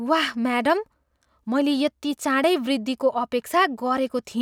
वाह, म्याडम! मैले यति चाँडै वृद्धिको अपेक्षा गरेको